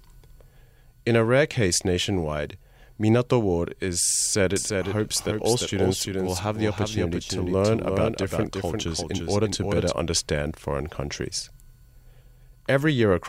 In a rare case nationwide, Minato Ward is said it hopes that all students will have the opportunity to learn about different cultures in order to better understand foreign countries. Every year